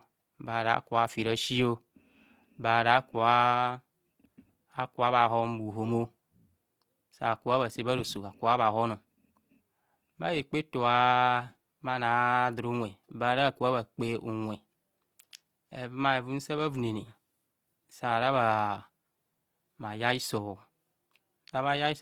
bara kabha fi rasi, bara kubhoa kubho bha hon bhuhom sakubho bha se bharoso bha hon bha ekpa eto a'bhano a don unwe bara ka bha kpe unwe, hevuma hevum sa bha vinene sara bha hais o sabhaiso